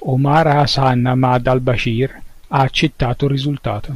Omar Hasan Ahmad al-Bashir ha accettato il risultato.